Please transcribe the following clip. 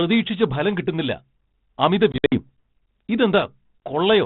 പ്രതീക്ഷിച്ച ഫലം കിട്ടുന്നില്ല. അമിത വിലയും. ഇതെന്താ കൊള്ളയോ?